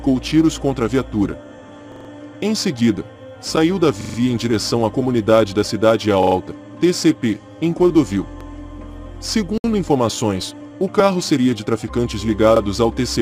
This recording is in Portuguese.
tiros contra a viatura. Em seguida, saiu da via em direção à comunidade da Cidade Alta, TCP, em Cordovil. Segundo informações, o carro seria de traficantes ligados ao TCP